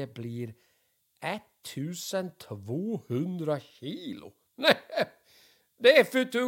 blir 1200 kilo. Nej, det är för tungt